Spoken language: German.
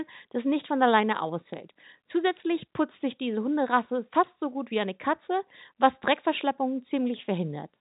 das nicht von alleine ausfällt. Zusätzlich putzt sich diese Hunderasse fast so gut wie eine Katze, was Dreckverschleppungen ziemlich verhindert.